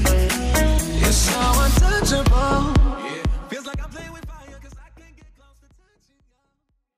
lost to touching you. Yeah.